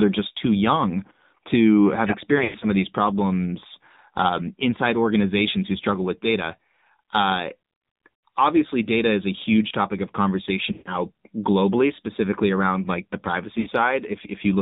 they're just too young to have yeah. experienced some of these problems um, inside organizations who struggle with data. Uh, obviously, data is a huge topic of conversation now, globally, specifically around like the privacy side. If if you look